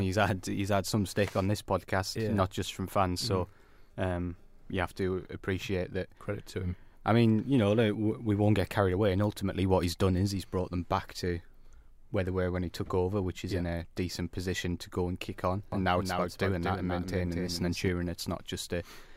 he's had he's had some stick on this podcast, yeah. not just from fans. mm So mm-hmm. um, you have to appreciate that. Credit to him. I mean, you know, we won't get carried away. And ultimately, what he's done is he's brought them back to where they were when he took over, which is yeah. in a decent position to go and kick on. And now it's about doing that and maintaining this and ensuring it's not just a,